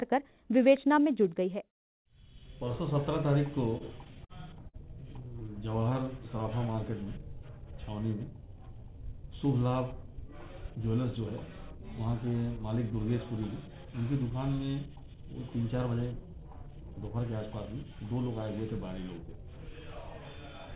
कर विवेचना में जुट गई है परसों सत्रह तारीख को जवाहर सराफा मार्केट में छावनी में शुभ लाभ ज्वेलर्स जो है वहाँ के मालिक दुर्गेशपुरी उनकी दुकान में तीन चार बजे दोपहर के आसपास में दो लोग आए हुए थे बारह लोग थे